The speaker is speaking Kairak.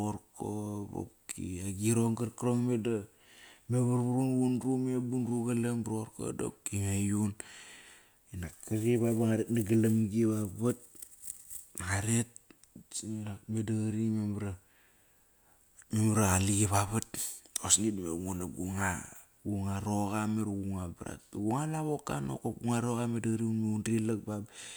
rorko bopki agirong karkarong imeda undru galam ba rorko dopki aiun. Nak kri ba, ba ngua ret nagal lam gi vavat, ba ngua ret. memar iva qaliqi vavat. Osni da ngua gonga roqa, memar gua nga brata, ura nga lavoka nokop guanga roqa meda qari undrilak ba